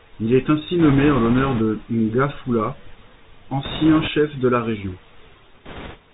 Il est ainsi nommé en l’honneur de Ngafula, ancien chef de la région.